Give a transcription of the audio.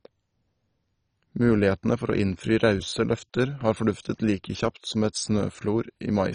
Mulighetene for å innfri rause løfter har forduftet like kjapt som et snøflor i